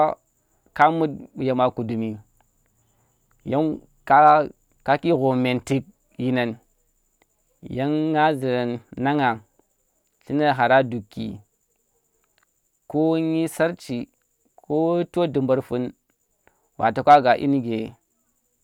ka mud yame kudumi yan ka ka ke ghoo men tuk yinang yan nga zuran nangan llunar hara dukki ko nyi sarchi ko to dambur fun ba to ka gwa yinika